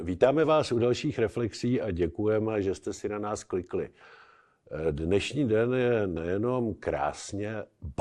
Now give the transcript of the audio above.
vítáme vás u dalších reflexí a děkujeme, že jste si na nás klikli. Dnešní den je nejenom krásně